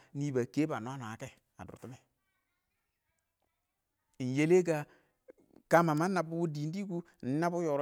nɪ ba kɛ ba nwə-nwə KƐ Ə dʊr tɪmmɛ, ɪng yɛlɛ kə, kə mə mə nəbbʊ wɪn dɪndɪ kʊ ɪng nabbʊ yərɔde